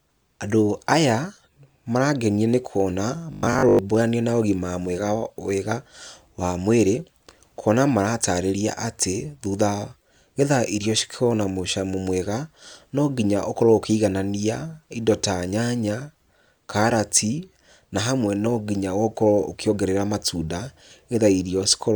Andũ aya marangenia nĩ kuona mararũmbũyania na ũgima mwega wega wa mwĩrĩ, kuona maratarĩria atĩ, thutha nĩgetha irio cikorwo na mũcamo mwega, no nginya ũkorwo ũkĩiganania indo ta nyanya, karati na hamwe no nginya ũkorwo ũkĩongerera matunda nĩgetha irio cikorwo